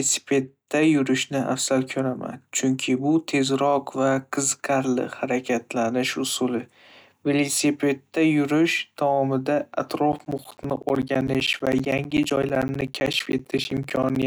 velosipedda yurishni afzal ko'raman, chunki bu tezroq va qiziqarli harakatlanish usuli. Velosipedda yurish davomida atrof-muhitni o'rganish va yangi joylarni kashf etish